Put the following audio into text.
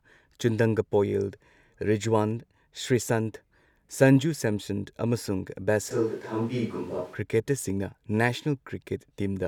ꯆꯨꯟꯗꯪꯒꯄꯣꯌꯤꯜ ꯔꯤꯖꯋꯥꯟ, ꯁ꯭ꯔꯤꯁꯥꯟꯊ, ꯁꯟꯖꯨ ꯁꯦꯝꯁꯟ ꯑꯃꯁꯨꯡ ꯕꯦꯁꯤꯜ ꯊꯥꯝꯄꯤꯒꯨꯝꯕ ꯀ꯭ꯔꯤꯀꯦꯇꯔꯁꯤꯡꯅ ꯅꯦꯁꯅꯦꯜ ꯀ꯭ꯔꯤꯀꯦꯠ ꯇꯤꯝꯗ